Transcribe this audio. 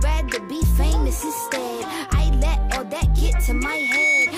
rather be famous instead I let all that get to my head